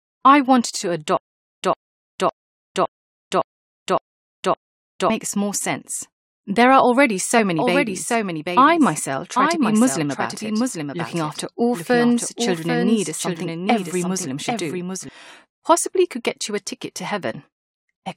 I wanted to adopt makes more sense. There are already so many babies. I myself try to be Muslim about it. Looking after orphans, children in need is something every Muslim should do. Possibly could get you a ticket to heaven.